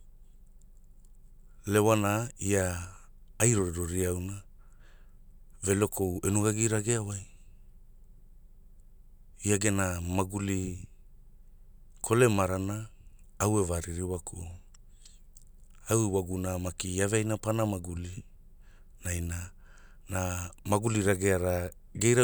lewana ia ai rori rori auna, Velekou e nugagi ragea wai. Ia gena maguli kolemarana, au e va ririwakuo, au ewagumuna maki ia veaina pana maguli, naina, na, maguli rageara, ge irau